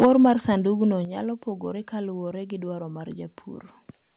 Bor mar sandugno nyalo pogore kaluwore gi dwaro mar japur.